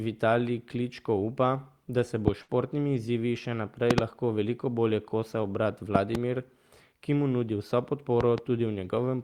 Vitalij Kličko upa, da se bo s športnimi izzivi še naprej lahko veliko bolje kosal brat Vladimir, ki mu nudi vso podporo tudi v njegovem